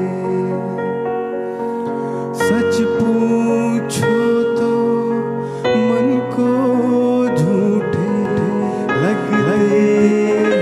सच पूछो तो मन को झूठे लगते